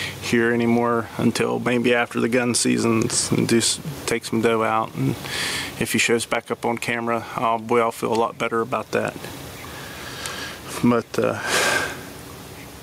here anymore until maybe after the gun seasons and do take some doe out. And if he shows back up on camera, I'll boy, I'll feel a lot better about that. But uh,